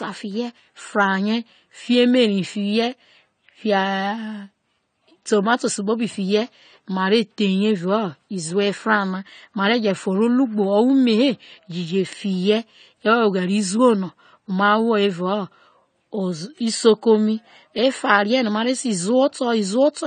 ve fra ye ofa izo oto̱ izo oto̱